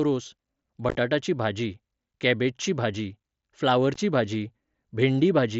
रोस, बटाटाची भाजी, केबेजची भाजी, फ्लावरची भाजी, भेंडी भाजी